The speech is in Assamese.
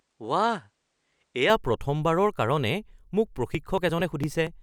বাহ! এয়া প্ৰথমবাৰৰ কাৰণে মোক প্ৰশিক্ষক এজনে সুধিছে